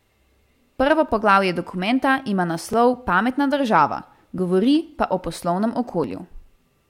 Prvo poglavje dokumenta ima naslov Pametna država, govori pa o poslovnem okolju.